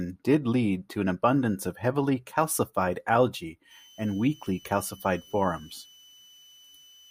did lead to an abundance of heavily calcified algae and weakly calcified forams.